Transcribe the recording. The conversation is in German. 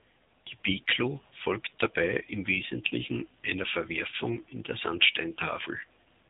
Die Peklo folgt dabei im Wesentlichen einer Verwerfung in der Sandsteintafel.